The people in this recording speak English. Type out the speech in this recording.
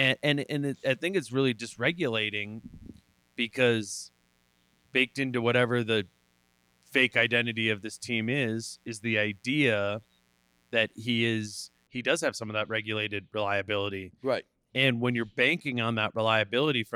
And and and it, I think it's really dysregulating because baked into whatever the fake identity of this team is is the idea that he is he does have some of that regulated reliability. Right. And when you're banking on that reliability